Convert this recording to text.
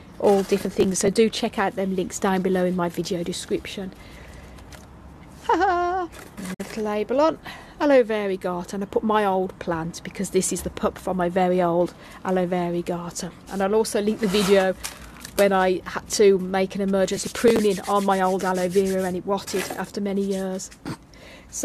all different things so do check out them links down below in my video description Little label on. Aloe Variegata and I put my old plant because this is the pup from my very old Aloe Variegata and I'll also link the video when I had to make an emergency pruning on my old aloe vera and it rotted after many years.